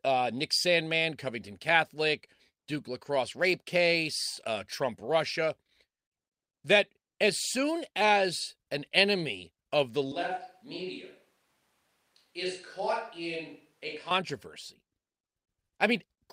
Uh, Nick Sandmann, Covington Catholic, Duke Lacrosse rape case, uh, Trump Russia. That as soon as an enemy of the left media is caught in a controversy, I mean,